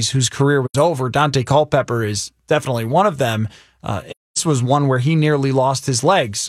whose career was over. Daunte Culpepper is definitely one of them. Uh, this was one where he nearly lost his leg. So